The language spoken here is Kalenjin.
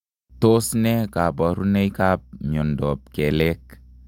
Tos ne koboruneikab mnyondob kelek